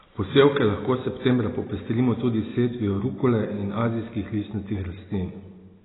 Posevke lahko septembra popestrimo tudi s setvijo rukole in azijskih listnatih rastlin.